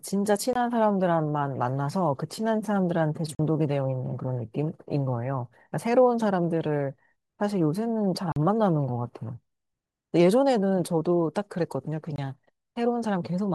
진짜 친한 사람들만 만나서 그 친한 사람들한테 중독이 되어 있는 그런 느낌인 거예요. 그러니까 새로운 사람들을 사실 요새는 잘 안 만나는 것 같아요. 근데 예전에는 저도 딱 그랬거든요. 그냥 새로운 사람 계속